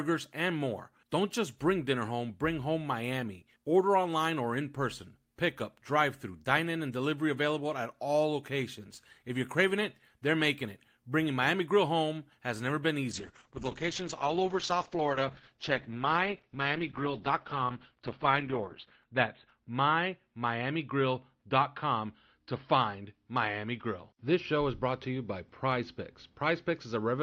burgers, and more. Don't just bring dinner home, bring home Miami. Order online or in person. Pickup, drive through, dine in, and delivery available at all locations. If you're craving it, they're making it. Bringing Miami Grill home has never been easier. With locations all over South Florida, check mymiamigrill.com to find yours. That's mymiamigrill.com to find Miami Grill. This show is brought to you by Prize Picks. Prize Picks is a